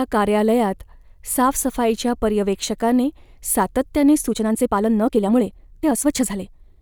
कार्यालयात साफसफाईच्या पर्यवेक्षकाने सातत्याने सूचनांचे पालन न केल्यामुळे ते अस्वच्छ झाले,